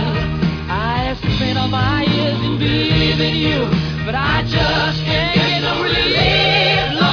I have spent all my years in believing you, but I just can't get no relief,